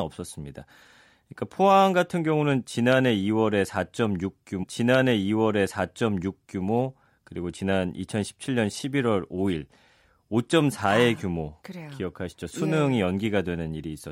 없었습니다. 그러니까 포항 같은 경우는 지난해 2월에 4.6 규모 그리고 지난 2017년 11월 5일 5.4의 아, 규모 그래요. 기억하시죠? 수능이 예. 연기가 되는 일이